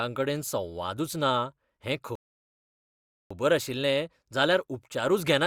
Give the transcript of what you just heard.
संवादूच ना हें खबर आशिल्लें जाल्यार उपचारूच